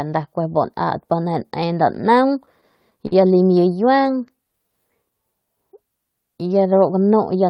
lju nat ne nan ya limie ikiuan ntjaju